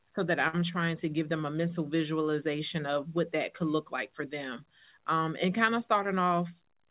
so that I'm trying to give them a mental visualization of what that could look like for them. Um, and kind of starting off